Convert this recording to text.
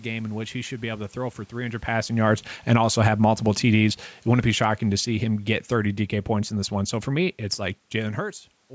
game in which he should be able to throw for 300 passing yards and also have multiple TDs. It wouldn't be shocking to see him get 30 DK points in this one. So for me, it's like Jalen Hurts